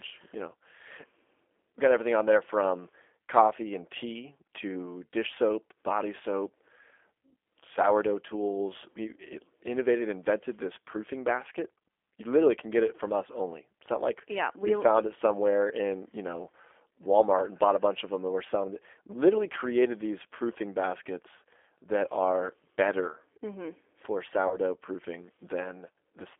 you know. got everything on there from coffee and tea to dish soap, body soap, sourdough tools. We innovated, invented this proofing basket. You literally can get it from us only. It's not like yeah, we, we found it somewhere in, you know, Walmart and bought a bunch of them and we're selling it. Literally created these proofing baskets that are better mm-hmm. for sourdough proofing than the